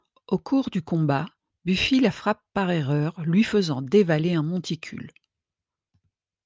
Au cours du combat, Buffy la frappe par erreur, lui faisant dévaler un monticule.